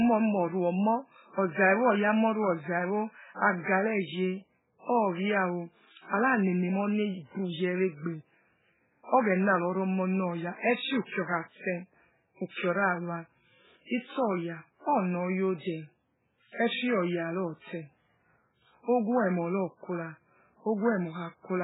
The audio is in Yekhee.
omeh ro mo roi omoh ozawo oygmory ozauso a garege, ovia o aranenemon cebu yeri egbe ogheng roromoh noor oya efe west okhatse uki orarea bow, oya omoya ode efeoya rotse owo emorokora owoemokhakora